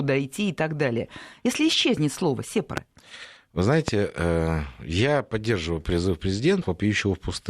куда идти и так далее. Если исчезнет слово «сепары». Вы знаете, э, я поддерживаю призыв президента, вопиющего в пустыне.